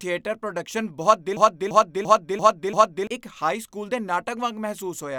Theatre production ਬਹੁਤ ਦਿਲ ਇੱਕ ਹਾਈ ਸਕੂਲ ਦੇ ਨਾਟਕ ਵਾਂਗ ਮਹਿਸੂਸ ਹੋਇਆ।